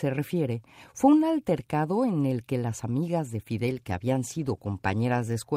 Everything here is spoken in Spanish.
se refiere fue un altercado en el que las amigas de Fidel, que habían sido compañeras de escuela